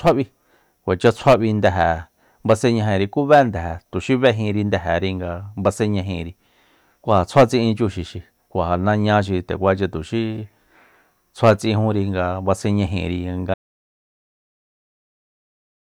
tsjua b'i kuacha b'i ndeje basenñajinri kú bé ndeje tuxi bejinri ndejeri nga basenñajinri ku ja tsjua tsi'in chu xixi ku ja naña xi nde kuacha tuxi tsjua ts'ijuúnri nga basenñajinri nga